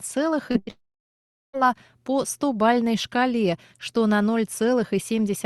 77,3 по 100-бальной шкале, что на 0,7